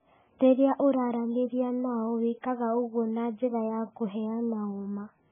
Rĩrĩa ũraranĩria nao wĩkaga ũguo na njĩra ya kũheana ũma.